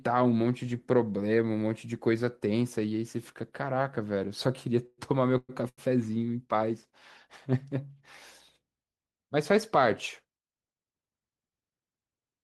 um monte de problema, um monte de coisa tensa. E aí você fica, caraca, velho, eu só queria tomar meu cafezinho em paz. Mas faz parte.